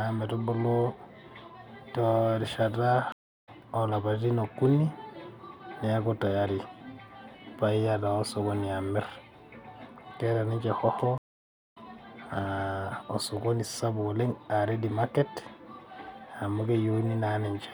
metubulu terishata oo lapaitin okuni paa niaku tayari paa iya osokoni amirr. Keeta ninche hoho aaa osokoni sapuk oleng ready market amu keyieuni naa ninche